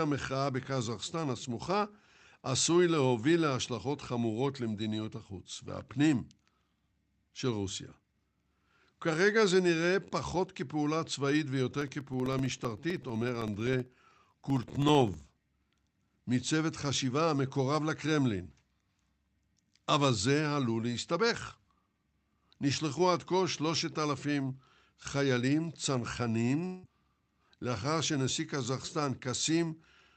המחאה בקזחסטן הסמוכה, עשוי להוביל להשלכות חמורות למדיניות החוץ והפנים של רוסיה. כרגע זה נראה פחות כפעולה צבאית ויותר כפעולה משטרתית, אומר אנדרי קורטנוב, מצוות חשיבה המקורב לקרמלין. אבל זה עלול להסתבך. נשלחו עד כה שלושת אלפים חיילים צנחנים, לאחר שנשיא קזחסטן, קסים